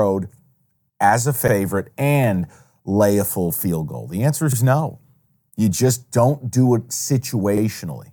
road as a favorite and lay a full field goal? The answer is no. You just don't do it situationally.